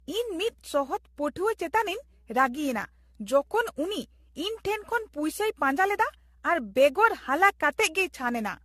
ᱤᱧ ᱢᱤᱫ ᱥᱚᱦᱚᱫ ᱯᱟᱹᱴᱷᱩᱣᱟᱹ ᱪᱮᱛᱟᱱᱤᱧ ᱨᱟᱹᱜᱤᱭᱮᱱᱟ ᱡᱚᱠᱷᱚᱱ ᱩᱱᱤ ᱤᱧᱴᱷᱮᱱ ᱠᱷᱚᱱ ᱯᱩᱭᱥᱟᱹᱭ ᱯᱟᱧᱟ ᱞᱮᱫᱟ ᱟᱨ ᱵᱮᱜᱚᱨ ᱦᱟᱞᱟ ᱠᱟᱛᱮᱜ ᱜᱮᱭ ᱪᱷᱟᱱ ᱮᱱᱟ ᱾